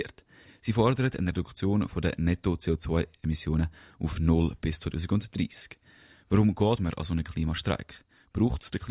Sie fordern eine Reduktion der Netto-CO2-Emissionen auf null bis 2030. Warum geht man an so einen Klimastreik? Braucht es den